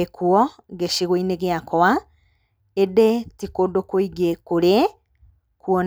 kuo gĩcigo-inĩ gĩakwa, indĩ ti kũndũ kũingĩ kũrĩ, kuona